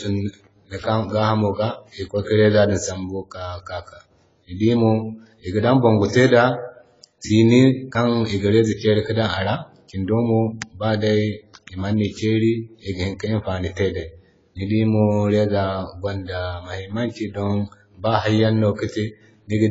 tun nankan gahamo ga iga kway ka reza din sambu kika ka kaa. Ni dii mo iga bondan bongu te da, sini kan iga Reza keri ki dan a ra. Kin domo badai amana keri iga hini ki imfani te day. Ni dii mo reza agwan da muhimmanci ba hayyan ki te niga